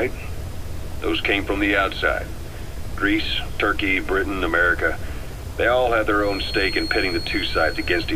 Those came from the outside. Greece, Turkey, Britain, America. They all had their own stake in pitting the two sides against